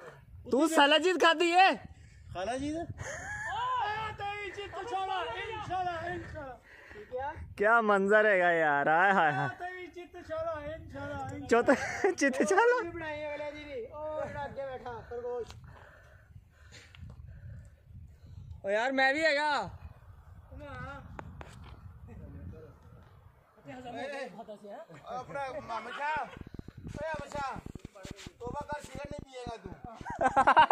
तू साला जीत खाती है खाला जीत क्या मंजर है यार आय हाय हाय चौथा चित चलो ओ यार मैं भी है क्या अपना मामा शाह मामा शाह